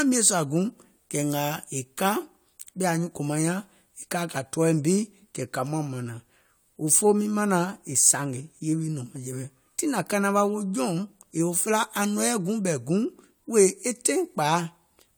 naȧŋ mìèsùȧ guùŋ kɛ̀ ngȧȧ è ka ɓɛ̀ anyuùŋ kòmaŋ nyȧŋ kà ka kȧ tɔ̀ɔ̀m bi, kɛ̀ kȧum naȧŋ mȧnȧŋ, òfoo miŋ manȧŋ è sȧngè ye wi nɔ̀ŋ mȧŋjɛ̀wɛ, tiŋ nȧŋ kanaŋ wa jɔùŋ yèè felaa ȧŋ nɔ̀ŋ yɛi guùŋ ɓɛ̀. guùŋ wèè e taìŋ kpȧa